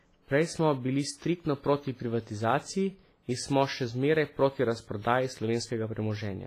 Prej smo bili striktno proti privatizaciji in smo še zmeraj proti razprodaji slovenskega premoženja.